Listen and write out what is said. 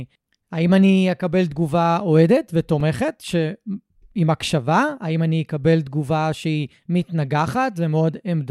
האם אני אקבל תגובה אוהדת ותומכת, ש... עם הקשבה? האם אני אקבל תגובה שהיא מתנגחת ומאוד